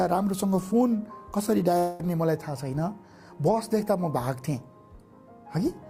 राम्रोसँग फोन कसरी डायल गर्ने मलाई थाहा छैन बस देख्दा म भाग थिएँ है